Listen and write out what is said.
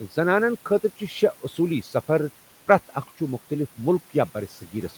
زنانَن خٲطرٕ چھِ شیہ اصوٗلی سفر، پرٮ۪تھ اکھ چھُ مُختلِف ملک یا بَرِصٔغیٖرَس